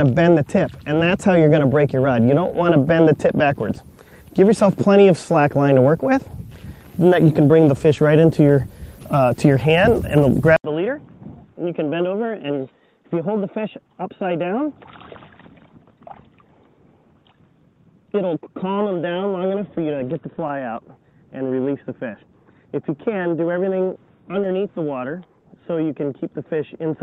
bend the tip, and that's how you're gonna break your rod. You don't wanna bend the tip backwards. Give yourself plenty of slack line to work with, then that you can bring the fish right into your, uh, to your hand and grab the leader, and you can bend over, and if you hold the fish upside down, it'll calm them down long enough for you to get the fly out and release the fish. If you can, do everything underneath the water so you can keep the fish inside the